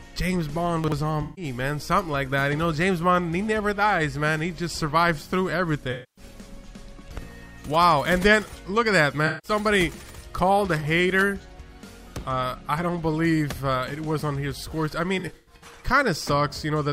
James Bond was on me, man. Something like that. You know, James Bond, he never dies, man. He just survives through everything. Wow. And then, look at that, man. Somebody called a hater. Uh, I don't believe uh, it was on his scores. I mean, kind of sucks, you know, that